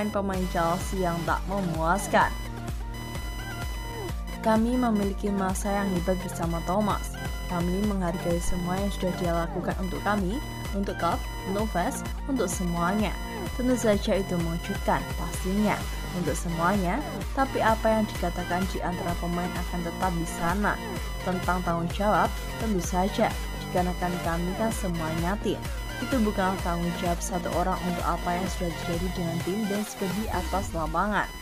pemain-pemain Chelsea yang tak memuaskan. Kami memiliki masa yang hebat bersama Thomas. Kami menghargai semua yang sudah dia lakukan untuk kami, untuk klub, untuk fans, untuk semuanya tentu saja itu mengejutkan pastinya untuk semuanya, tapi apa yang dikatakan di antara pemain akan tetap di sana. Tentang tanggung jawab, tentu saja, dikarenakan kami kan semuanya tim. Itu bukan tanggung jawab satu orang untuk apa yang sudah terjadi dengan tim dan di atas lapangan.